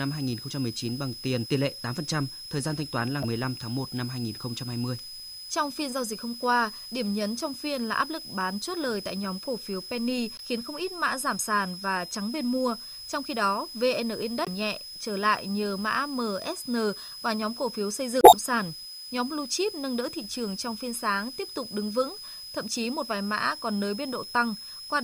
năm 2019 bằng tiền tỷ lệ 8%, thời gian thanh toán là 15 tháng 1 năm 2020. Trong phiên giao dịch hôm qua, điểm nhấn trong phiên là áp lực bán chốt lời tại nhóm cổ phiếu penny khiến không ít mã giảm sàn và trắng bên mua. Trong khi đó, VN Index điểm nhẹ trở lại nhờ mã MSN và nhóm cổ phiếu xây dựng, động sản. Nhóm blue chip nâng đỡ thị trường trong phiên sáng tiếp tục đứng vững, thậm chí một vài mã còn nới biên độ tăng, qua